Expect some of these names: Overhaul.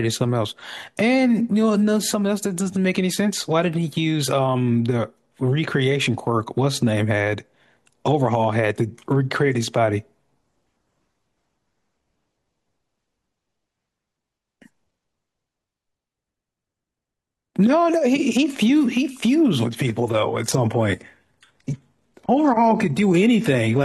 to something else. And you know, no, something else that doesn't make any sense. Why didn't he use um the recreation quirk? What's name had Overhaul had to recreate his body. No, no, he he fu he fused with people though at some point. Overhaul could do anything,